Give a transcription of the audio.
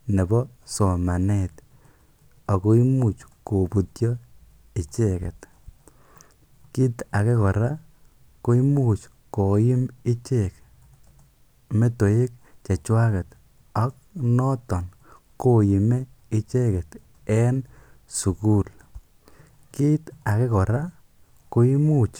nebo somanet ako imuch koputio icheket ako kiit ake kora koimuch koim ichek metewek chechwaket ak noton koime icheket eng sukul kiit ake kora koimuch